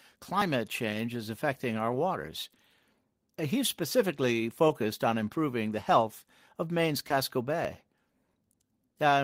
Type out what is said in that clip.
climate change is affecting our waters. He specifically focused on improving the health of Maine's Casco Bay. And